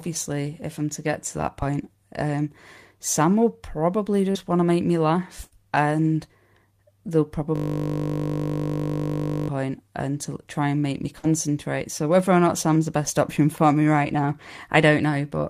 obviously, if I'm to get to that point, um, Sam will probably just want to make me laugh, and they'll probably point and to try and make me concentrate. So whether or not Sam's the best option for me right now, I don't know, but